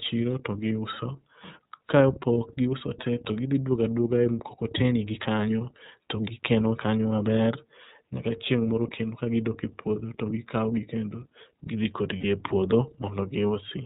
chiro to giuso. Kapok giuso te, to gidhi dwogo adwoga e mkokotenigi kanyo to gikeno maber nyaka chieng' moro kendo ka gidok e puodho to gikawogi kendo gidhi kodgi e puodho mondo giusgi.